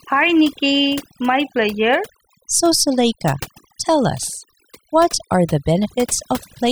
Hi, Nikki. My pleasure. So, Suleika, tell us, what are the benefits of